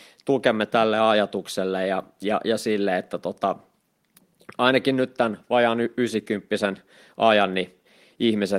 tukemme tälle ajatukselle ja, ja, ja sille, että tota, ainakin nyt tämän vajaan 90 ajan, niin ihmiset